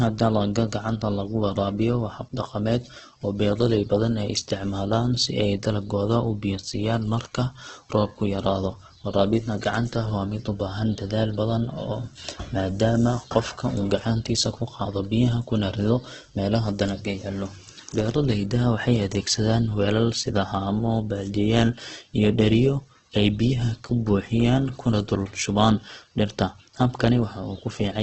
dalagga gacanta lagu waraabiyo waa hab dhaqameed oo beeraley badan ay isticmaalaan si ay dalaggooda u biyo siiyaan marka roobku yaraado. Waraabinta gacanta waa mid u baahan dadaal badan maadaama qofku uu gacantiisa ku qaado biyaha kuna rido meelaha dalagga yaallo. Beeraleydu waxay adeegsadaan weelal sida haamo, baaldiyaal iyo dheriyo ay biyaha ka buuxiyaan kuna dul shubaan dhirta. Habkani waxa uu ku fiican